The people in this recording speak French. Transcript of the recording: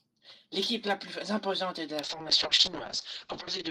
L'équipe la plus imposante est la formation chinoise, composée de